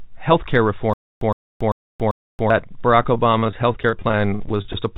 healthcare reform that Barack Obama's healthcare plan was just a